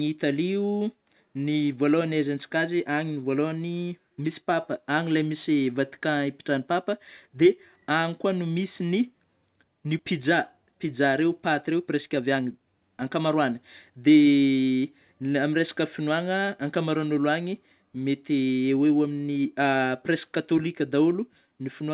Italia o ny vôalohany ahaizantsika azy any voalohany misy Papa any lay misy vatican hipetrahany Papa, dia any koa no misy ny pizza, pizza reo, paty reo presque avy any ankoamaroany, dia amin'ny resaka finoagna ankamaroan'ôlo agny mety eoeo amin'ny presque katolika daholo ny